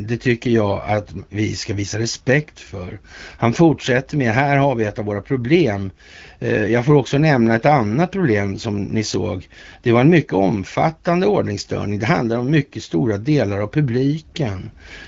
Det tycker jag att vi ska visa respekt för. Han fortsätter med, här har vi ett av våra problem. Eh, jag får också nämna ett annat problem som ni såg. Det var en mycket omfattande ordningsstörning. Det handlar om mycket stora delar av publiken.